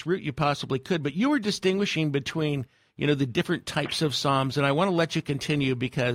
route you possibly could. But you were distinguishing between you know the different types of soms, and I want to let you continue because